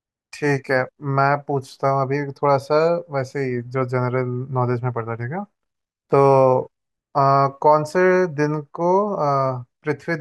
ठीक है मैं पूछता हूँ अभी थोड़ा सा वैसे ही जो जनरल नॉलेज में पड़ता है ठीक है तो आ, कौन से दिन को आ, पृथ्वी